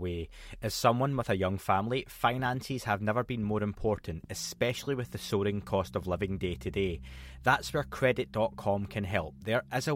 way. As someone with a young family, finances have never been more important, especially with the soaring cost of living day to day. That's where credit.com can help. There is a